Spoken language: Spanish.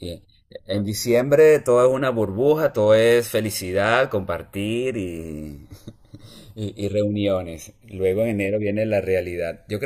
Y en diciembre todo es una burbuja, todo es felicidad, compartir y, y- y reuniones. Luego en enero viene la realidad. Yo